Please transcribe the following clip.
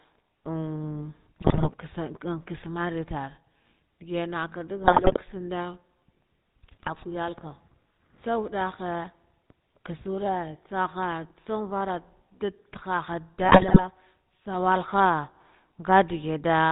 kasa kismariyatar yamaka dagga da kisnda akayalkal tsa wedahe kusure tsakha danvara da takhaha da dalle sawalha ngade gida